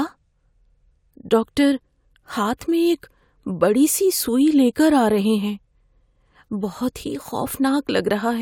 Doctor ہاتھ میں ایک بڑی سی سوئی لے کر آ رہے ہیں۔ بہت ہی خوفناک لگ رہا